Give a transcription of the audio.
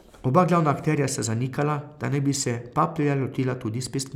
Oba glavna akterja sta zanikala, da naj bi se Paplerja lotila tudi s pestmi.